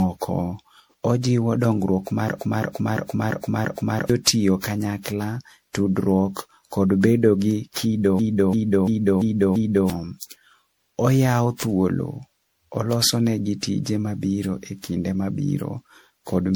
moko. Ojiwo dongruok mar tiyo kanyakla, tudruok kod bedo gi kido Oyawo thuolo oloso negi tije mabiro e kinde mabiro kod